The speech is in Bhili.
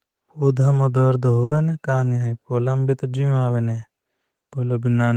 युद्धा मे दर्द होये ने कानी है पूलां भी तो जीवावे ने। बीजर